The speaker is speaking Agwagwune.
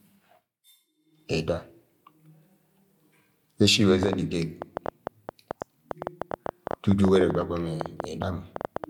ẹda eshi wa ẹzẹn igen ududugo ẹrẹ ẹgwagama ẹna mọ